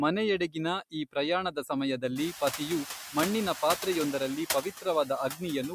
ಮನೆಯೆಡೆಗಿನ ಈ ಪ್ರಯಾಣದ ಸಮಯದಲ್ಲಿ ಪತಿಯು ಮಣ್ಣಿನ ಪಾತ್ರೆಯೊಂದರಲ್ಲಿ ಪವಿತ್ರವಾದ ಅಗ್ನಿಯನ್ನು